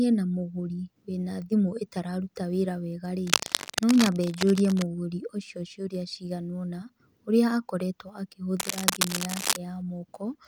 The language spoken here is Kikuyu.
na mũgũri wina thimũ ĩtararuta wĩra wega rĩ, no nyambe njũrie mũgũri ũcio ciũria cigana ũna, ũrĩa akoretwo akĩhũthĩra thimũ yake ya moko,